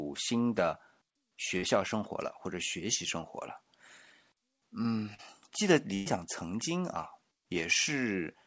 入新的学校生活了，或者学习生活了。嗯，记得理想曾经啊，也是。